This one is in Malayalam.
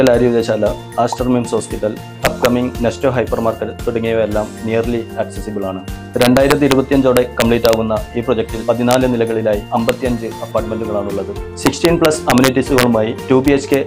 ആരോഗ്യശാല Aster MIMS hospital upcoming Nesto hyper market തുടങ്ങിയവയെല്ലാം നിയർലി ആക്സസിബിൾ ആണ് രണ്ടായിരത്തി ഇരുപത്തിയഞ്ചോടെ കംപ്ലീറ്റ് ആകുന്ന ഈ പ്രൊജക്റ്റിൽ പതിനാല് നിലകളിലായി അമ്പത്തിയഞ്ച് അപ്പാർട്ട്മെന്റുകളാണുള്ളത് സിക്സ്റ്റീൻ പ്ലസ് അമ്യൂണിറ്റീസുകളുമായി ടു ബി എച്ച് കെ